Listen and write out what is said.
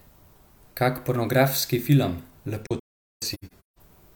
Kak pornografski film, lepo te prosim!